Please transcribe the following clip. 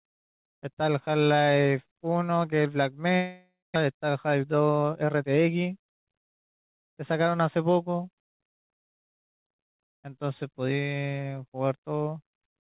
Está el Half-Life 1, que es el Black Mesa, está el Half-Life 2 RTX, que sacaron hace poco, entonces podí jugar todo.